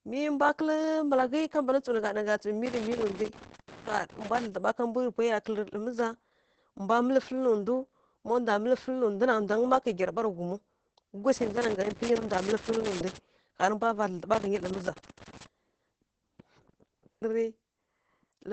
Mi mbwa kǝlǝ malaghǝ ká mban tsǝw nǝ gha ɗa nǝ gha tsǝw miri miyi nǝ ndwi. Ƙha nǝ mbwa dlǝdlǝɓa ka mbwi rǝ pwai ya kǝlǝ rǝ lǝ miza, mbwa mǝlǝ fǝlǝ nǝ ndu ma ndwa mǝlǝ fǝlǝ nǝ ndu na, ndwangǝ ma ƙhǝi gyara ɓaw rǝ ghumǝw, gusǝi ndza nangai mpǝnyi ndwa mǝlǝ fǝlǝ nǝ ndwi. Ƙha rǝ mbwa va dlǝdlǝɓa ghǝnyi lǝ miza. lǝ